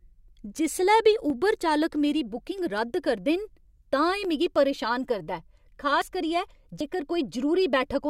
जिसलै बी ऊबर चालक मेरी बुकिंग रद्द करदे न तां एह् मिगी परेशान करदा ऐ, खास करियै जेकर कोई जरूरी बैठक